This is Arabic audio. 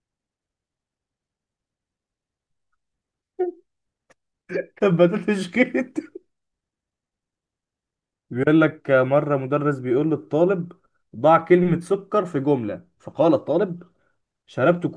كبتت شكيت بيقول لك آه، مرة مدرس بيقول للطالب ضع كلمة سكر في جملة فقال الطالب شربت